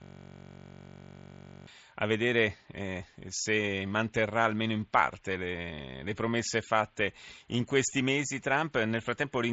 a vedere eh, se manterrà almeno in parte le, le promesse fatte in questi mesi Trump. Nel frattempo tempo